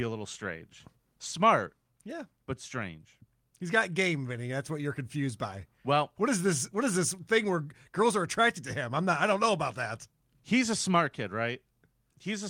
a little strange. Smart. Yeah. But strange. He's got game, Vinnie. That's what you're confused by. Well, what is this? What is this thing where girls are attracted to him? I'm not. I don't know about that. He's a smart kid, right? He's a